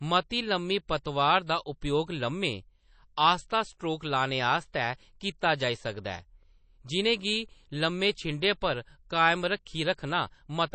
मती लम्मी पतवार दा उपयोग लम्मे, आस्ता स्ट्रोक लाने आस्तै कीता जाई सकदा ऐ, जिʼनें गी लम्मे छिंडे पर कायम रक्खी रक्खना मता